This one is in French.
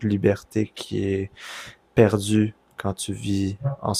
de liberté qui est perdu quand tu vis en